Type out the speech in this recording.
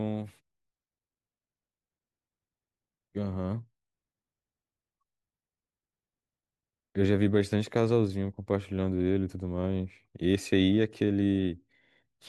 Aham. Eu já vi bastante casalzinho compartilhando ele e tudo mais. Esse aí é aquele